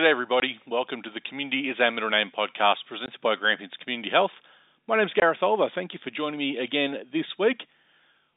everybody. Welcome to the Community is Our Middle Name podcast presented by Grampians Community Health. My name's Gareth Oliver. Thank you for joining me again this week.